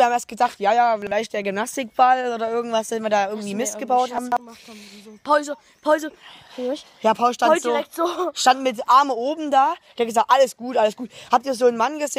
Wir haben erst gedacht, ja, ja, vielleicht der Gymnastikball oder irgendwas, den wir da irgendwie Mist gebaut haben. Pause, Pause. Ja, Paul stand Paul so, so, stand mit Arme oben da. Der hat gesagt, alles gut, alles gut. Habt ihr so einen Mann